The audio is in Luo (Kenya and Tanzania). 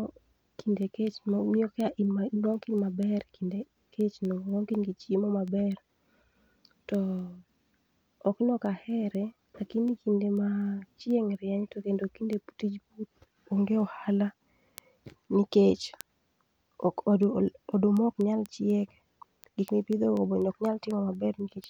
kinde kech no nwango ka in maber kinde kech no nwango ka in gi chiemo maber. to ok ni ok ahere to lakini kinde ma chieng rieny to kendo tij pur onge ohala nikech oduma ok nyal chiek gikmipidho be oknyal timo maber nikech